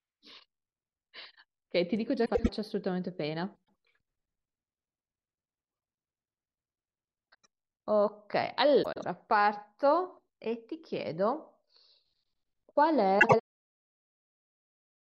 Ok, ti dico già che faccio assolutamente pena. Ok, allora parto e ti chiedo qual è la capitale dell'Australia?